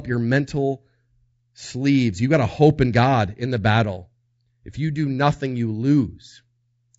your mental sleeves. You got to hope in God in the battle. If you do nothing, you lose.